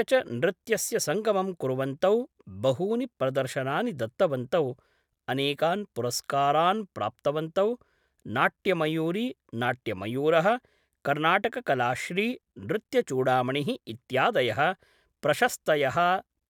च नृत्यस्य संगमं कुर्वन्तौ बहूनि प्रदर्शनानि दत्तवन्तौ अनेकान् पुरुस्कारान् प्राप्तवन्तौ नाट्यमयूरी नाट्यमयूरः कर्नाटककलाश्री नृत्यचूडामणिः इत्यादयः प्रशस्थयः